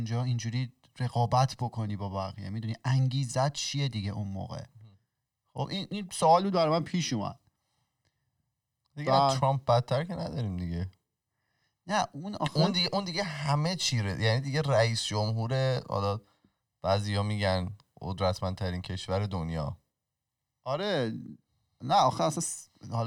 اونجا اینجوری رقابت بکنی با بقیه میدونی انگیزت چیه دیگه اون موقع خب، این این سوالو داره من پیش اومد دیگه ترامپ بدتر که نداریم دیگه نه اون اون دیگه اون دیگه همه چیره یعنی دیگه رئیس جمهور حالا بعضیا میگن قدرتمندترین کشور دنیا آره نه آخه اصلا حالا